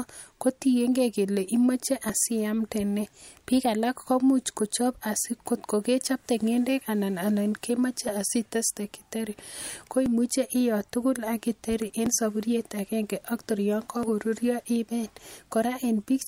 kotiengei kole imoche asiamdee nee. Bikab alak komuch kochob asi kotomechopte ngendek, anan kemoche kemoche asiteste githeri. Koimuche, iyotugul ak githeri en sopuriet agenge. Ak tor yon kokoruryoo ibel. Ak en biik